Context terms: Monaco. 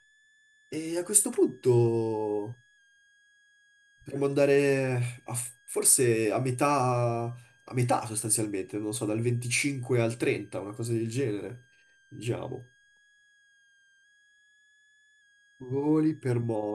E a questo punto... Potremmo andare a f- forse a metà, a metà sostanzialmente, non so, dal 25 al 30, una cosa del genere, diciamo. Voli per Monaco,